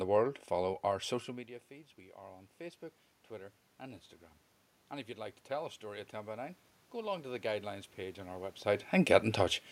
the world, follow our social media feeds. We are on Facebook, Twitter, and Instagram. And if you'd like to tell a story at 10 by 9, go along to the guidelines page on our website and get in touch.